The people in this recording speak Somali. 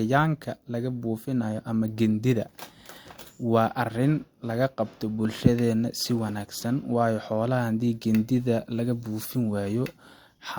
cayayaanka laga buufinaayo ama gandida waa arin laga qabto bulshadeena si wanaagsan waayo xoolaha hadii gandida laga buufin waayo